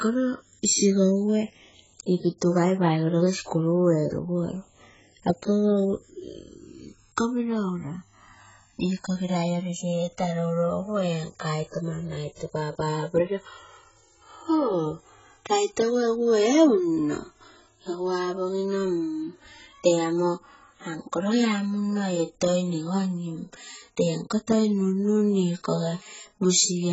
koro isigouge ipitugai paigoroge skul erumo akogo egu kopiro uroo iikogirai orite etaro uroo egu nka ito papa oiro mama apurilo on lai tegu egu ee ulino regu apoginoo lee amoo toi nigorogan. Lee nko toi nunnum igikoge musige